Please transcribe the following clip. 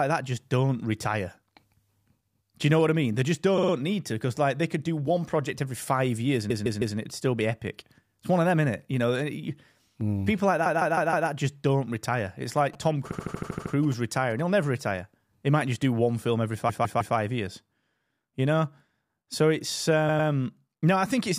like that just don't retire. Do you know what I mean? They just don't need to because like they could do one project every five years and it'd still be epic. It's one of them, it? You know, mm. people like that just don't retire. It's like Tom Cruise retiring; he'll never retire. He might just do one film every five years, you know. So it's um, no, I think it's